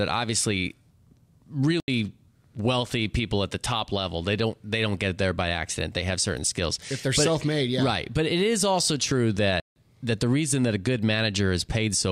that obviously really wealthy people at the top level they don't they don't get there by accident. They have certain skills. If they're but, self-made, yeah. Right. But it is also true that that the reason that a good manager is paid so